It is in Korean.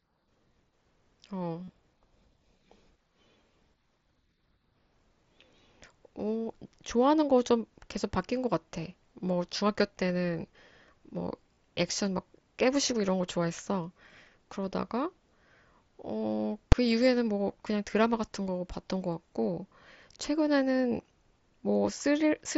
어, 어, 좋아하는 거 좀 계속 바뀐 것 같아. 뭐, 중학교 때는 뭐, 액션 막 깨부시고 이런 거 좋아했어. 그러다가, 어, 그 이후에는 뭐, 그냥 드라마 같은 거 봤던 것 같고, 최근에는 뭐, 스릴,